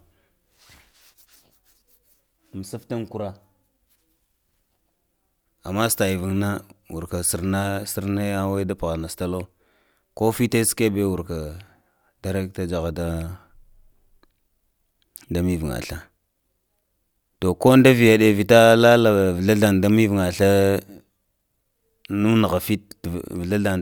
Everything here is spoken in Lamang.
masutta da kura a masta ivun na wur srna srna we da puhu stalo, ko fito skibiyo wurka direct ka jebu nda mivunga thla do ko ndaviya df vita lala, sla thlan nda mivun mvun sla nuna ha fiti v sla slan